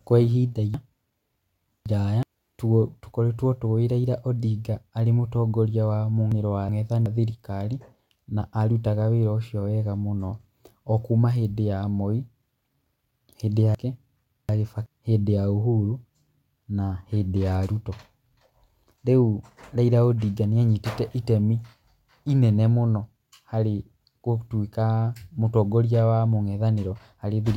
Kwa ihinda iraya, tũo, tũkoretwo tũĩ Raila Ondinga arĩ mũtongoria wa mwena wa mũng'ethanĩro wa thirikari na arũtaga wĩra ũcio wega mũno. Okũma hĩndĩ ya Moi, hĩndĩ ya Kibaki, hĩndĩ ya Uhuru na hĩndĩ ya Ruto. Rĩũ raila Ondinga nĩanyitĩte itemi inene mũno harĩ gũtũĩka mũtongaria wa mũng'ethanĩro harĩ